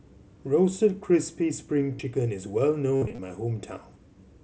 Roasted Crispy Spring Chicken is well known in my hometown